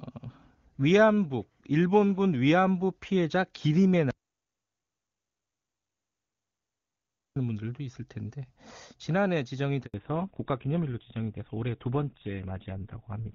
위안부 일본군 위안부 피해자 기림의 분들도 있을 텐데 지난해 지정이 돼서 국가 기념일로 지정이 돼서 올해 두 번째 맞이한다고 합니다.